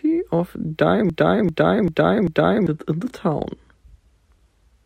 of Diamond in the town.